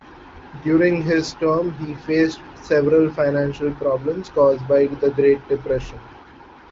During his term, he faced several financial problems caused by the Great Depression.